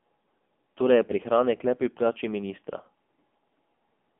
Torej je prihranek le pri plači ministra.